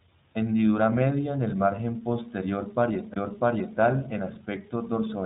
Hendidura media en el margen posterior parietal en aspecto dorsoventral.